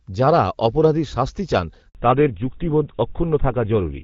যাঁরা অপরাধীর শাস্তি চান, তাঁদের যুক্তিবোধ অক্ষুণ্ণ থাকা জরুরি